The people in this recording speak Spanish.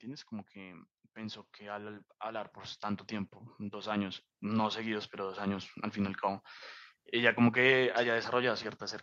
entiendes? Como que pensó que al hablar por tanto tiempo, dos años, no seguidos, pero dos años al fin y al cabo, ella como que haya desarrollado cierta